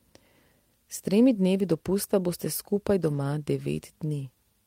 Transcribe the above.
S tremi dnevi dopusta boste skupaj doma devet dni.